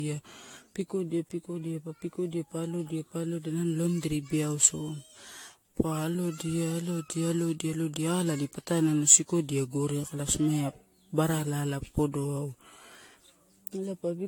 pikodia, pikodia pa pkodia pa allodia, pa alodia, alodia alodia ala adi patalo nalo sikodia gore akalasoma, ea barala ala popodoauru, elae pa